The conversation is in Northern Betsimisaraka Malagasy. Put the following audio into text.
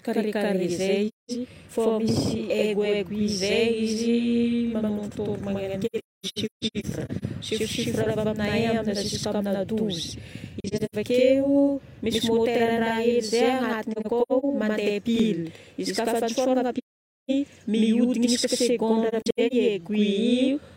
carré carré zay fô misy aiguaiguille zay izy manondrotondro magnany ke dia misy chifchiffres. Chifchiffres avy amina un amina jusqu'amina douze. Izy avakeo misy môteran-draha hely zay agnatiny akao mandeha pile. Izy ka afa atsorina mihodigna isaka segôndra amin'izay aiguille io,